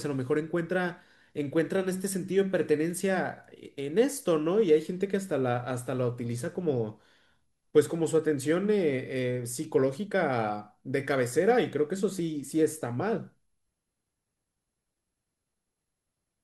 a lo mejor encuentra, encuentran este sentido de pertenencia e- en esto, ¿no? Y hay gente que hasta la, hasta la utiliza como, pues como su atención eh, eh, psicológica de cabecera y creo que eso sí, sí está mal.